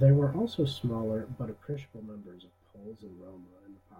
There were also smaller but appreciable numbers of Poles and Roma in the